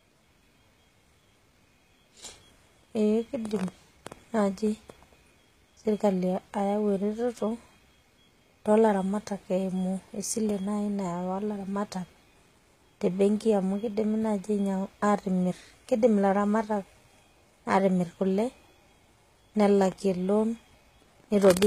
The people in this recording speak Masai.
ee kidim naaji sirkali ayau eretoto toolaramatak, eimu esile naai nayau laramatak, tebenki amu kidimi naaji aatimir, kidim ilaramatak, aatimir kule nelakie loan nitobirie